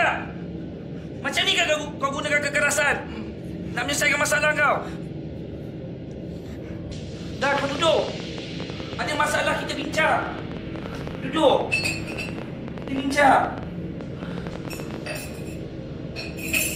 tak? Macam ni ke kau, kau gunakan kekerasan? Nak menyelesaikan masalah kau? Dah, kau duduk. Ada masalah kita bincang. Duduk. Nanti bincang.